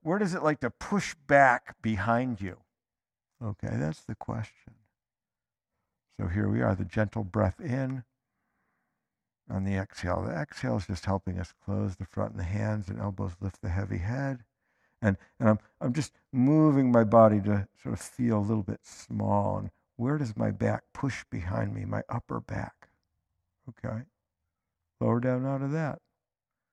where does it like to push back behind you? Okay, that's the question. So here we are, the gentle breath in on the exhale. The exhale is just helping us close the front and the hands and elbows, lift the heavy head. And, and I'm, I'm just moving my body to sort of feel a little bit small. And where does my back push behind me, my upper back? Okay. Lower down out of that.